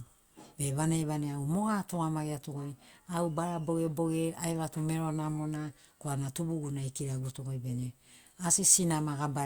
Be vanagi vanagi au moga atugamagiato goi, au bara bogeboge aiga tu mero namona korana tubuguna ekiragutogoi bene. Asi sinama